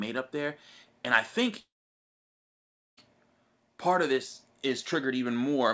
made up there? And I think, part of this is triggered even more. I